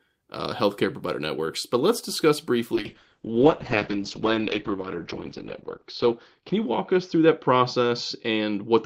uh, healthcare provider networks, but let's discuss briefly what happens when a provider joins a network. So, can you walk us through that process and what